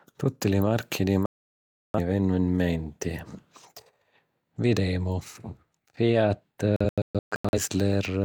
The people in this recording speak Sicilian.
Tutti li marchi di vennu in menti... videmu: Fiat, Chriysler,